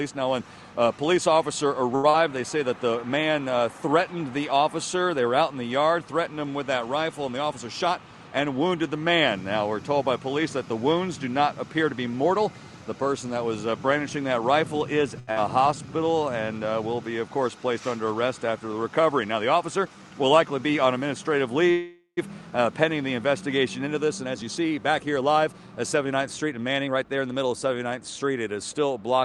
Now, when a uh, police officer arrived, they say that the man uh, threatened the officer. They were out in the yard, threatened him with that rifle, and the officer shot and wounded the man. Now, we're told by police that the wounds do not appear to be mortal. The person that was uh, brandishing that rifle is at a hospital and uh, will be, of course, placed under arrest after the recovery. Now, the officer will likely be on administrative leave uh, pending the investigation into this. And as you see back here live at 79th Street and Manning, right there in the middle of 79th Street, it is still blocked